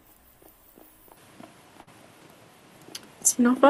Ist hier noch was?